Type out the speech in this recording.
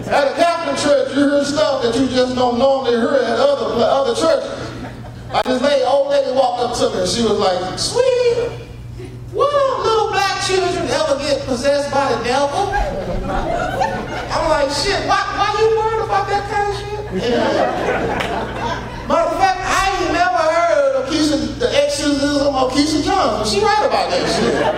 At a Catholic church, you hear stuff that you just don't normally hear at other other churches. Like this lady, old lady walked up to me and she was like, sweetie, why don't little black children ever get possessed by the devil? I'm like, shit, why, why you worried about that kind of shit? Yeah. Uh, my Keisha Jones. She write about that shit.